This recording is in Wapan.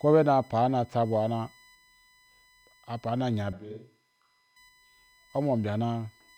ko be dan pa’ na tsa bu’a na, apa’ na nya abe, au, ma u mbyaa, numa